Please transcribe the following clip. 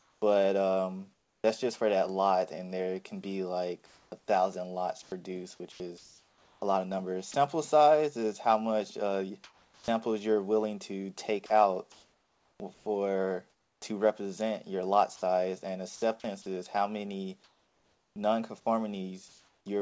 but um, that's just for that lot. And there can be like a thousand lots produced, which is a lot of numbers. Sample size is how much uh, samples you're willing to take out for to represent your lot size and acceptance is how many nonconformities you're